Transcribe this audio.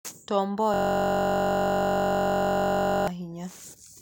Tom Mboya hinya.